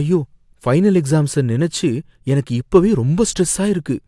ஐயோ! Final exams நனைச்சு எனக்கு இப்பவே ரொம்ப ஸ்ட்ரெஸ்ஸா இருக்கு